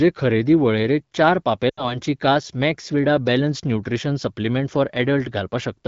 खरेदी वळेरेंत चार पापलांवाची कास Maxvida balanced nutrition supplement for adult घालपाक शकता?